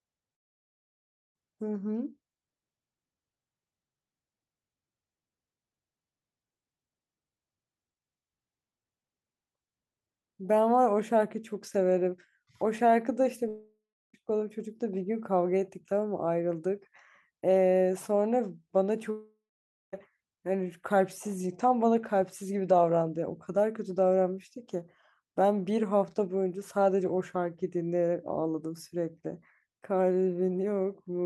Hı hı. Ben var ya o şarkıyı çok severim. O şarkıda işte aşık olduğum çocukla bir gün kavga ettik tamam mı ayrıldık. Ee, sonra bana çok yani kalpsiz tam bana kalpsiz gibi davrandı. O kadar kötü davranmıştı ki ben bir hafta boyunca sadece o şarkıyı dinleyerek ağladım sürekli. Kalbin yok mu